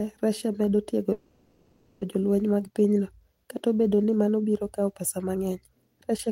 Russia medo tiego jolweniy mag piniygi - kata obedo nii mano biro kawo pesa manig'eniy - Russia